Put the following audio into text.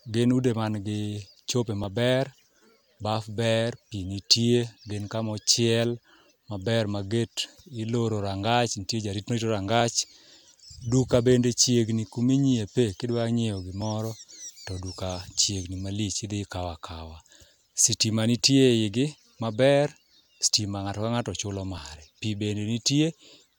gin udi mangi cho be maber, baf ber, pi nitie, gin kamochiel maber ma get iloro rangach, nitie jarit marito rangach, duka bende chiegni kuminyiepe kidwa nyieo gimoro to duka chiegni malich idhi ikawo akawa. Sitima nitie e igi maber, stima ng'ato ka ng'ato chulo mare, pi bende nitie,